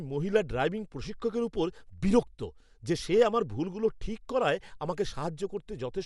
মহিলা ড্রাইভিং প্রশিক্ষকের উপর বিরক্ত যে সে আমার ভুলগুলো ঠিক করায় আমাকে সাহায্য করতে যথেষ্ট